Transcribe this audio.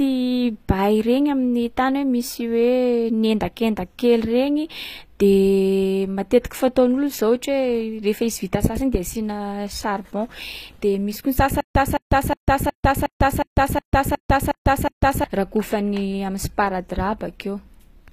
misy bay regny amin’ny tàna hoe misy hoe nendakendaky kely regny, de matetiky fataon’olo zao ohatra hoe refa izy vita sasa iny de asiana charbon. De misy koa ny sasany rakofany am'sparadrap bakeo.